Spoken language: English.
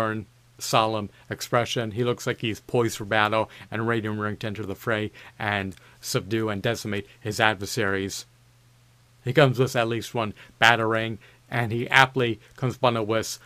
solemn expression. He looks like he's poised for battle and ready to ring to enter the fray and subdue and decimate his adversaries. He comes with at least one battering, and he aptly comes bundled with